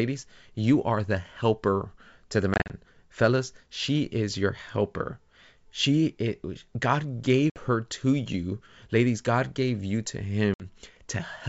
ladies, you are the helper to the man, fellas. She is your helper. She, it, God gave her to you, ladies. God gave you to him to help